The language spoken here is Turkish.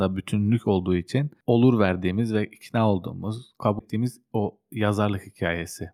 bütünlük olduğu için olur verdiğimiz ve ikna olduğumuz, kabul ettiğimiz o yazarlık hikayesi.